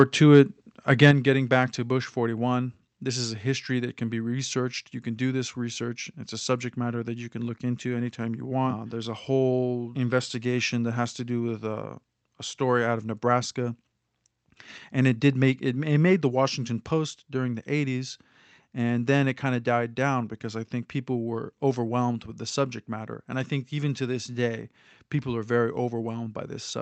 to it. Again, getting back to Bush 41, this is a history that can be researched. You can do this research. It's a subject matter that you can look into anytime you want. Uh, there's a whole investigation that has to do with a, uh, a story out of Nebraska, and it did make it, it made the Washington Post during the 80s, and then it kind of died down because I think people were overwhelmed with the subject matter, and I think even to this day, people are very overwhelmed by this